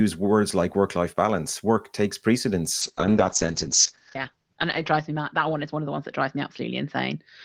use words like work life balance, work takes precedence in that sentence. Yeah. And it drives me mad. That one is one of the ones that drives me absolutely insane